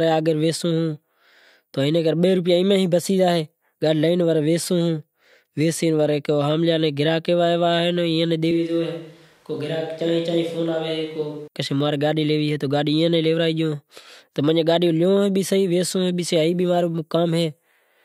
وڑے ویسوں تو بئے روپیا بسی زائیں، گاڈی لئے وڑے ویسوں، ویسے وڑے گراہک ایوا ایوا آویں تو اینو ڈیوی زائوں، چائیں چائیں گراہک نا فون آویں کہ ماں نے گاڈی لینڑی اے تو گاڈی ایئاں ناں بھی لیورائے ڈیوں۔ گاڈی لیوں بھی صحیح ویسوں بھی صحیح تو اینو کام اے